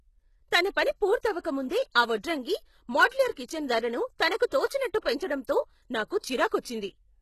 తన పని పూర్తవక ముందే ఆ వడ్రంగి మోడ్యులర్ కిచన్ ధరను తనకు తోచినట్టు పెంచడంతో నాకు చిరాకొచ్చింది.